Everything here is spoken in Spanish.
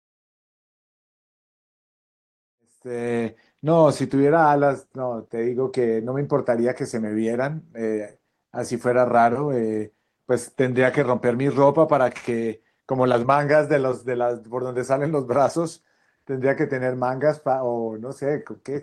alas, ¿no? Este, este, no, si tuviera alas, no, te digo que no me importaría que se me vieran, eh, así fuera raro, eh, pues tendría que romper mi ropa para que, como las mangas de los, de las, por donde salen los brazos, tendría que tener mangas pa- o no sé, ¿qué,